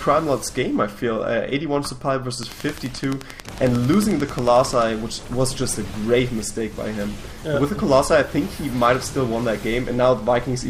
Primal's game, I feel. Uh, 81 supply versus 52, and losing the Colossi, which was just a grave mistake by him. Yeah. With the Colossi, I think he might have still won that game, and now the Vikings